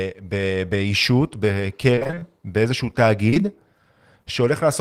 ב, בישות, בקרן, באיזשהו תאגיד, שהולך לעשות